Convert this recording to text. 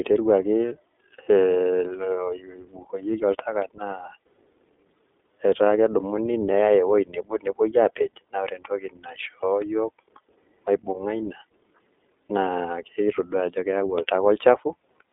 loiteruaki oibukorieki oltaka naa etaa kedumuni neyaai ewuei nebo nepuoi aapej naa ore entoki naishoo iyiook maibung'a ina naa kakitodua ajo keyau oltaka olchafu